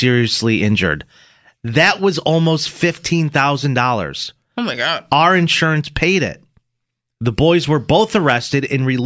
seriously injured. That was almost $15,000. Oh my God. Our insurance paid it. The boys were both arrested and